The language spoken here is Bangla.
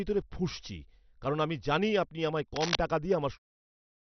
ভিতরে ফুঁসছি কারণ আমি জানি আপনি আমায় কম টাকা দিয়ে আমার সুযোগ নিচ্ছেন।